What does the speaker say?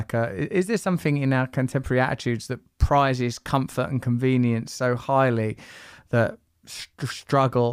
a is there something in our contemporary attitudes that prizes comfort and convenience so highly that st- struggle